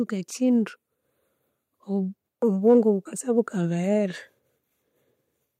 tsuka echindu obwongo bukasa bukabeghera.